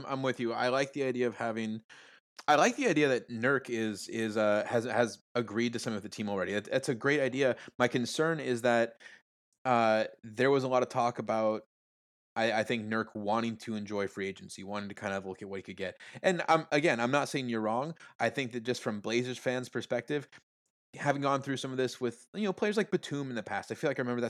I'm with you. I like the idea of having I like the idea that Nurk is is uh, has has agreed to some of the team already. That, that's a great idea. My concern is that uh, there was a lot of talk about. I, I think Nurk wanting to enjoy free agency, wanting to kind of look at what he could get. And I'm, again, I'm not saying you're wrong. I think that just from Blazers fans' perspective, having gone through some of this with you know players like Batum in the past, I feel like I remember that